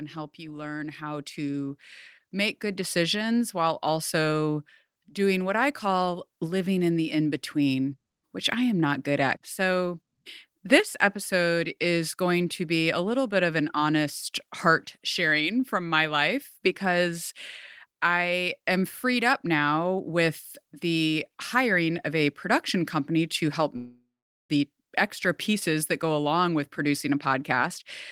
help you learn how to make good decisions while also doing what I call living in the in between, which I am not good at. So, this episode is going to be a little bit of an honest heart sharing from my life because I am freed up now with the hiring of a production company to help the extra pieces that go along with producing a podcast.